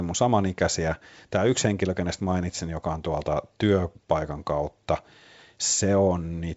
mun samanikäisiä. Tämä yksi henkilö, kenestä mainitsin, joka on tuolta työpaikan kautta, se on